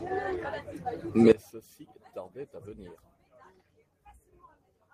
Mais ceux-ci tardaient à venir